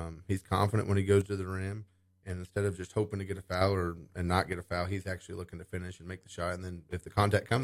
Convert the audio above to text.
he's confident when he goes to the rim, and instead of just hoping to get a foul or and not get a foul, he's actually looking to finish and make the shot. And then if the contact comes,